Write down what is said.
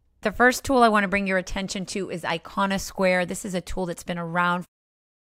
The first tool I want to bring your attention to is Iconosquare. This is a tool that's been around for a while.